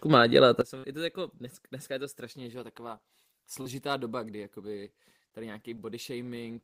má dělat. A jsem, je to jako, dnes, dneska je to strašně, že taková složitá doba, kdy jakoby tady nějaký body shaming, vole,